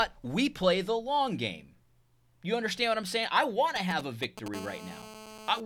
we play the long game. You understand what I'm saying? I want to have a victory right now. I